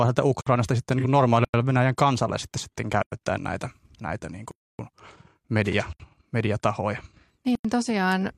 sieltä Ukrainasta sitten niin kuin normaalille Venäjän kansalle sitten, sitten käyttäen näitä, näitä niin kuin media, mediatahoja. Niin tosiaan